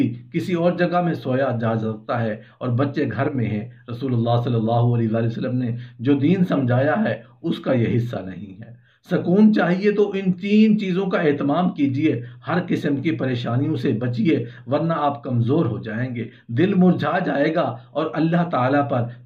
किसी और जगह में सोया जा सकता है और बच्चे घर में हैं रसूलुल्लाह सल्लल्लाहु अलैहि वसल्लम ने जो दीन समझाया है उसका यह हिस्सा नहीं है सकून चाहिए तो इन तीन चीज़ों का एहतमाम कीजिए हर किस्म की परेशानियों से बचिए वरना आप कमज़ोर हो जाएंगे दिल मुरझा जाएगा और अल्लाह ताला पर